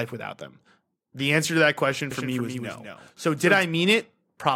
without them? The answer to that question for me was no. So did I mean it? Probably